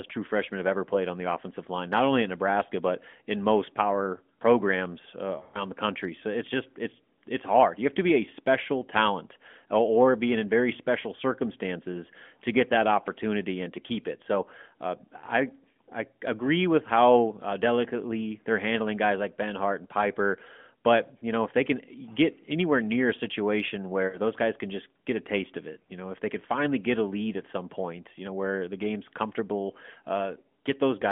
true freshmen have ever played on the offensive line. Not only in Nebraska, but in most power programs uh, around the country. So it's just it's it's hard. You have to be a special talent or be in very special circumstances to get that opportunity and to keep it. So uh, I. I agree with how uh, delicately they're handling guys like Benhart and Piper, but you know if they can get anywhere near a situation where those guys can just get a taste of it, you know if they could finally get a lead at some point, you know where the game's comfortable, uh, get those